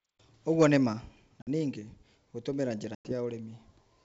ũguo nĩ ma. Na ningĩ, gũtũmĩra njĩra cia ũrĩmi